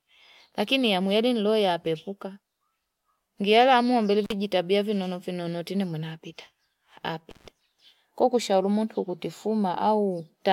Lakini ya mweli ni lawi ya pepuka. Ndiyala mwambili vijitabia vinyono vinyono tini munaapita. Aapita. Koku shaulumutu kutifuma au